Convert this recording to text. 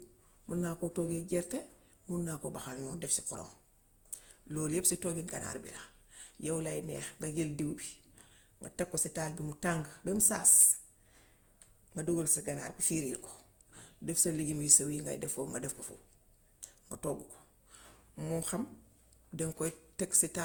mun naa koo toggee gerte, mun naa koo baxal noonu def si xorom. Loolu yépp si toggu ginaar bi la. Yaw lay neex nga jël diw bi, nga teg ko si taal bi bem sãs ma dugal si ganaar bi firiir ko, def sa legim yu sew yi ngay def foofu nga def foofu, nga toggu ko; moo xam daŋ koy teg si taal